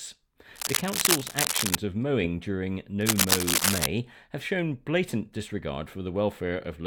The Council's actions of mowing during No Mow May have shown blatant disregard for the welfare of